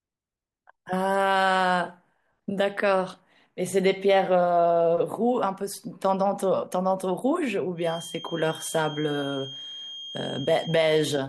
Ah, d'accord. Et c'est des pierres euh, roux, un peu s- tendantes au, tendantes au rouge ou bien c'est couleur sable euh, euh, be- beige?